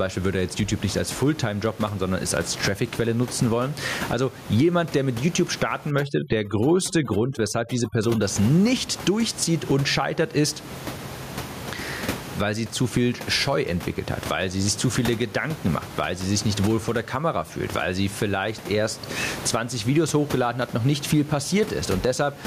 Beispiel würde jetzt YouTube nicht als Fulltime-Job machen, sondern es als Traffic-Quelle nutzen wollen. Also jemand, der mit YouTube starten möchte, der größte Grund, weshalb diese Person das nicht durchzieht und scheitert, ist, weil sie zu viel Scheu entwickelt hat, weil sie sich zu viele Gedanken macht, weil sie sich nicht wohl vor der Kamera fühlt, weil sie vielleicht erst 20 Videos hochgeladen hat, noch nicht viel passiert ist. Und deshalb